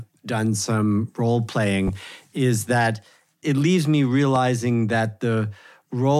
done some role playing is that it leaves me realizing that the role